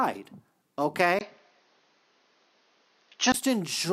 okay? Just enjoy